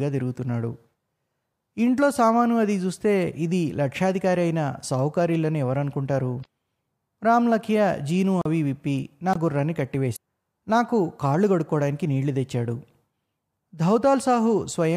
తిరుగుతున్నాడు ఇంట్లో సామాను అది చూస్తే ఇది లక్షాధికారి అయిన సాహుకారీలని ఎవరనుకుంటారు రామ్లకియా జీను అవి విప్పి నా గుర్రాన్ని కట్టివేశాడు నాకు కాళ్ళు కడుక్కోవడానికి నీళ్లు తెచ్చాడు ధౌతాల్ సాహు స్వయంగా